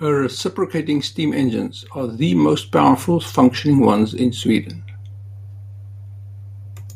Her reciprocating steam engines are the most powerful functioning ones in Sweden.